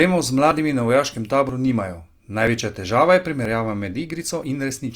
z mladimi na vojaškem taboru nimajo: "Največja težava je primerjava med igrico in